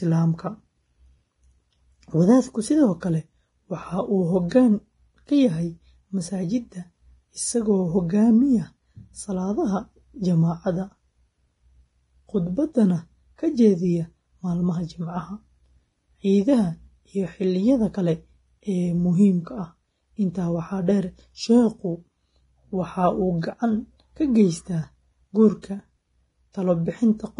Islaamka. Wadaadku sidoo kale waxa uu hoggaan ka yahay masaajidda, isagoo hogaamiya salaadaha jamacda, qudbadana ka jeediya maalmaha Jimcaha, ciidaha iyo xilliyada kale ee muhiimka ah. Intaa waxaa dheer, sheekhu waxa uu gacan ka geystaa guurka, talo-bixinta